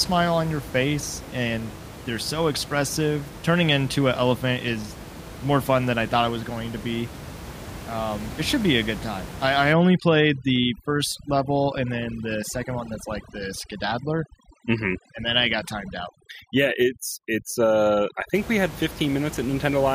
smile on your face. And they're so expressive. Turning into an elephant is more fun than I thought it was going to be. Um, it should be a good time. I, I only played the first level and then the second one that's like the skedaddler. Mm-hmm. And then I got timed out. Yeah, it's it's uh I think we had 15 minutes at Nintendo Live.